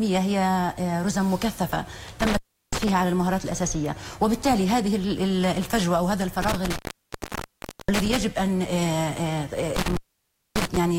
هي رجم مكثفة فيها على المهارات الأساسية وبالتالي هذه الفجوة أو هذا الفراغ يجب أن المعلم يعني